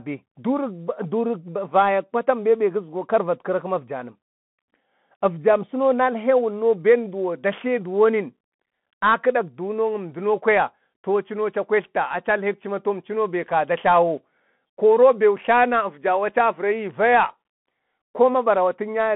nabe. Durək duruk vayak patan be gəsgo karvatkəra kama afjanəm, efjamsuno nalhewun no ben duwo datle duwonin a kədak dunoŋ əmdano kwaya to acano aca kwetlta acal hecima tom cuno ben kaza tlawo, koro bew tlana efjau aca varayi vaya, ko mabaratən yaye